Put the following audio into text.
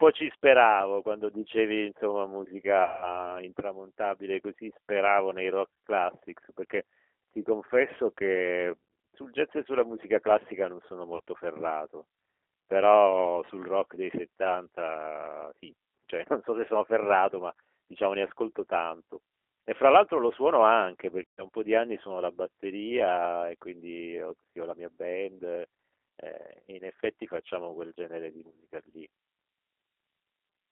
po' ci speravo quando dicevi, insomma, musica intramontabile, così speravo nei rock classics, perché ti confesso che sul jazz e sulla musica classica non sono molto ferrato. Però sul rock dei 70 sì, cioè non so se sono ferrato, ma diciamo ne ascolto tanto. E fra l'altro lo suono anche perché da un po' di anni suono la batteria e quindi ho, sì, ho la mia band eh, e in effetti facciamo quel genere di musica lì.